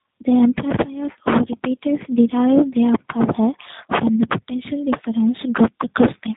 The amplifiers or repeaters derive their power from the potential difference drop across them.